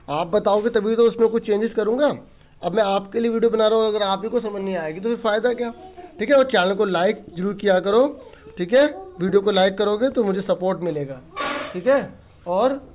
आप बताओगे तभी तो उसमें कुछ चेंजेस करूँगा अब मैं आपके लिए वीडियो बना रहा हूँ अगर आप ही को समझ नहीं आएगी तो फिर फ़ायदा क्या ठीक है और चैनल को लाइक जरूर किया करो ठीक है वीडियो को लाइक करोगे तो मुझे सपोर्ट मिलेगा ठीक है और